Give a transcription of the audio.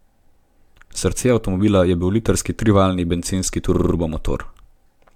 Srce avtomobila je bil litrski trivaljni bencinski turbomotor.